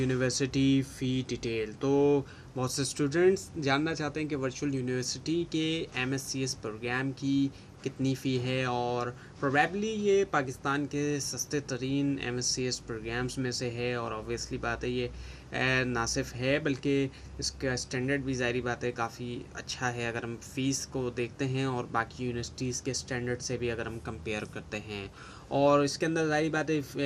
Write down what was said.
university fee detail तो बहुत से स्टूडेंट्स जानना चाहते हैं कि वर्चुअल यूनिवर्सिटी के एम प्रोग्राम की कितनी फ़ी है और प्रोबेबली ये पाकिस्तान के सस्ते तरीन एम प्रोग्राम्स में से है और ऑबियसली बात है ये ना सिर्फ है बल्कि इसका स्टैंडर्ड भी ज़ाहरी बात है काफ़ी अच्छा है अगर हम फ़ीस को देखते हैं और बाकी यूनिवर्सिटीज़ के स्टैंडर्ड से भी अगर हम कंपेयर करते हैं और इसके अंदर सारी बात है